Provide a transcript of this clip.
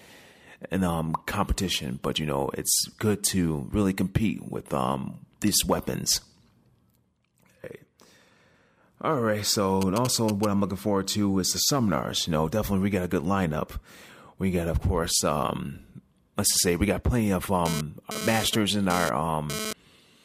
in um, competition. But you know, it's good to really compete with um, these weapons. All right, so also what I'm looking forward to is the seminars. You know, definitely we got a good lineup. We got, of course, um, let's just say we got plenty of um, masters in our um,